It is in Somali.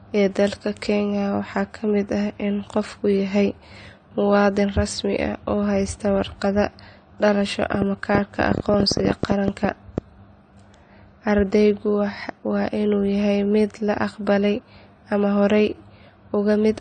ee dalka kenya waxaa ka mid ah in qofku yahay muwaadin rasmi ah oo haysta warqadda dhalashada ama kaarka aqoonsiga qaranka. Ardaygu waa inuu yahay mid la aqbalay ama horey uga mid